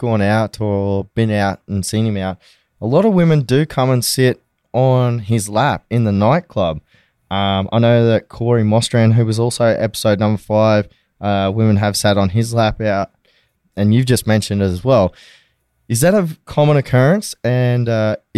gone out or been out and seen him out, a lot of women do come and sit on his lap in the nightclub. Um, I know that Corey Mostran, who was also episode number five, uh, women have sat on his lap out, and you've just mentioned it as well. Is that a common occurrence, and uh,